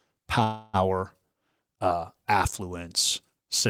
power, uh, affluence,